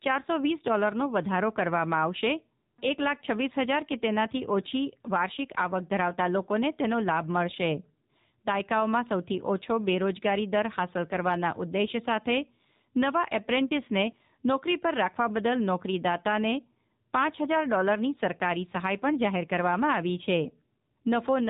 ચારસો વીસ ડોલરનો વધારો કરવામાં આવશે એક લાખ છવ્વીસ હજાર કે તેનાથી ઓછી વાર્ષિક આવક ધરાવતા લોકોને તેનો લાભ મળશે દાયકાઓમાં સૌથી ઓછો બેરોજગારી દર હાંસલ કરવાના ઉદ્દેશ્ય સાથે નવા એપ્રેન્ટિસને નોકરી પર રાખવા બદલ નોકરીદાતાને પાંચ હજાર ડોલરની સરકારી સહાય પણ જાહેર કરવામાં આવી છે નફો